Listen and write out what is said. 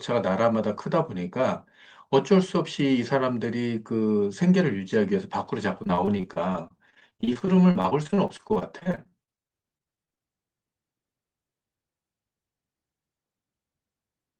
나라마다 크다 보니까 어쩔 수 없이 이 사람들이 그 생계를 유지하기 위해서 밖으로 자꾸 나오니까 이 흐름을 막을 수는 없을 것 같아.